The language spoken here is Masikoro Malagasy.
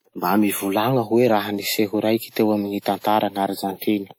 Mba mivolagna hoe raha-niseho raiky teo amy gny tantaran'Arzantiny?